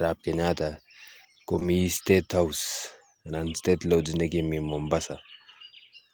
arap kenyatta komii state house anan state lodge nekimi mombasa